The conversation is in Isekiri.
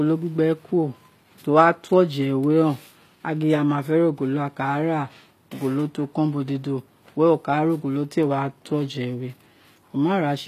ogolo gbigbe we kuro, o wato oje we áà gin amafe na ogolo áà ka ra ogolo ti o kon ubo dede were wo ka ra ogolo tē wa to oje we wo mara se